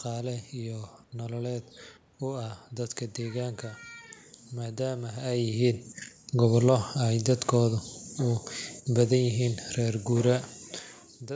dhaqaale iyo nololeed u ah dadka deegaanka, maadaama ay yihiin gobollo ay dadkoodu u badan yihiin reer guuraa.